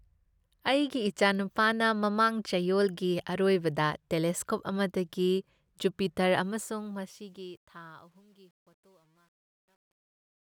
ꯑꯩꯒꯤ ꯏꯆꯥꯅꯨꯄꯥꯅ ꯃꯃꯥꯡ ꯆꯌꯣꯜꯒꯤ ꯑꯔꯣꯏꯕꯗ ꯇꯦꯂꯦꯁꯀꯣꯞ ꯑꯃꯗꯒꯤ ꯖꯨꯄꯤꯇꯔ ꯑꯃꯁꯨꯡ ꯃꯁꯤꯒꯤ ꯊꯥ ꯑꯍꯨꯝꯒꯤ ꯐꯣꯇꯣ ꯑꯃ ꯅꯝꯂꯕ ꯃꯇꯨꯡꯗ